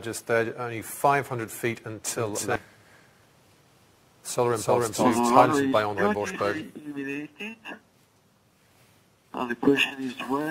just there, only 500 feet until landing. Solar Impulse 2, piloted by Andre Borschberg. Now the question is, where